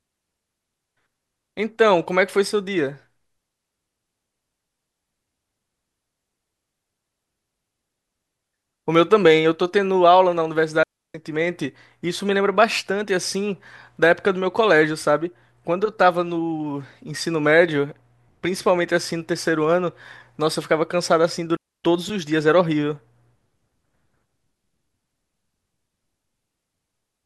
Então, como é que foi seu dia? O meu também. Eu tô tendo aula na universidade recentemente e isso me lembra bastante, assim, da época do meu colégio, sabe? Quando eu tava no ensino médio, principalmente assim no terceiro ano, nossa, eu ficava cansado assim durante todos os dias, era horrível.